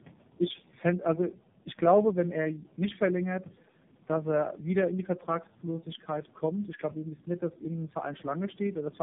ich fände, also ich glaube, wenn er nicht verlängert, dass er wieder in die Vertragslosigkeit kommt. Ich glaube, es ist nicht, dass irgendein Verein Schlange steht oder dass